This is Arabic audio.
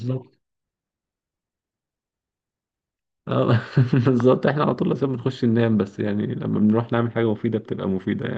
بالظبط اه بالظبط احنا على طول لازم بنخش ننام بس يعني لما بنروح نعمل حاجه مفيده بتبقى مفيده يعني